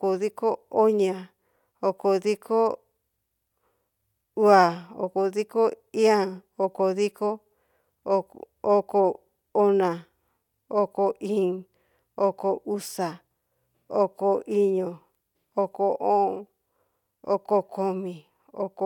okodiko onía, okodiko uu'a, okodiko iin'an, okodiko, oko oná, oko íín, oko uxa, oko iño, oko o'on, oko komi, oko